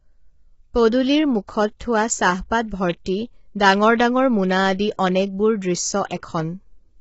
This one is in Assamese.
পদূলিৰ মূখত থোৱা চাহপাত ভৰ্তি ডাঙৰ ডাঙৰ মোনা আদি অনেকবোৰ দৃশ্য এখন